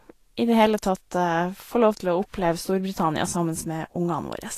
i det hele tatt få lov til å oppleve Storbritannia sammen med ungene våre.